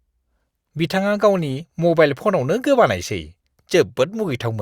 बिथाङा गावनि म'बाइल फनावनो गोबानायसै। जोबोद मुगैथावमोन!